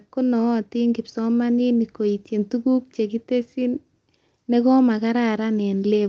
konoyaotin kipsomanink kaitin tuguk chekitesyi nekomakararan eng